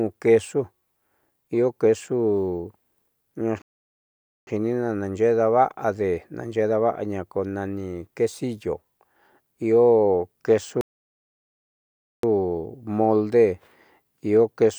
queso axiinina naaxee daava'ade naaxeé daava'aña ko nani quesillo io